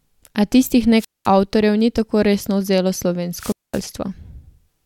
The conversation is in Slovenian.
A tistih avtorjev ni tako resno vzelo slovensko bralstvo.